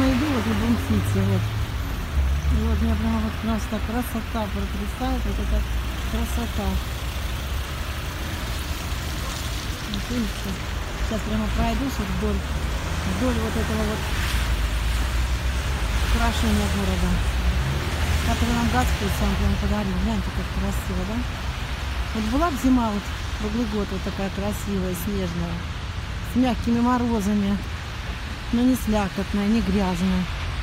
иду возле Бумсити, вот. И вот меня прямо вот просто красота потрясает. Вот это Красота. Сейчас прямо пройдусь вдоль, вдоль вот этого вот украшения города, который нам Гацкий сам прям подарил. Гляньте, как красиво, да? Вот была бы зима вот круглый год вот такая красивая, снежная, с мягкими морозами, но не слякотная, не грязная.